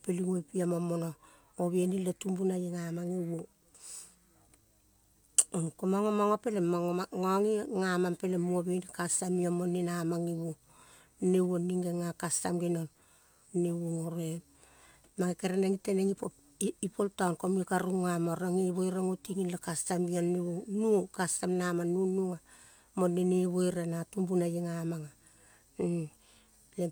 peligio pia mong mono. Go biaining le tumunaie gamang ge uong. Ko mango mango peleng gong ge gamang peleng mugo bene kastam young mone na mang ge uong. Ne uong ning genga kastam geniong oro eh mange kere neng teneng ipo, ipo taou. Ka runga ma roug eh buere go tinging le kastam nuong kastam na mang nuong nuong ah. Mone ne buere na tumbunaie ga mang ah. Lem